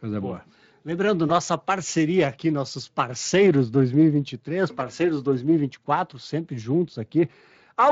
Coisa boa. boa. Lembrando, nossa parceria aqui, nossos parceiros 2023, parceiros 2024, sempre juntos aqui.